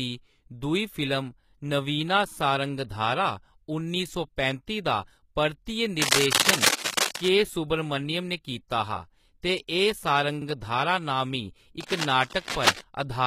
दी दूई फिल्म नवीना सारंगधारा उन्नी सौ पैंती दा परतियै निर्देशन के. सुब्रमण्यम ने कीता हा ते एह्‌‌ सारंगधारा नामी इक नाटक पर